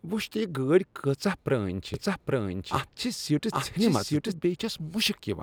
وچھ تہٕ یہ گٲڑۍ کٲژاہ پرٛٲنۍ چھےٚ۔ اتھ چھےٚ سیٖٹہٕ ژھیٚنمژٕ تہٕ بیٚیہ چھس مشک یوان۔